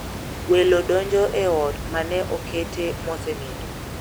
Welo donjo e ot ma ne okete mosenindo.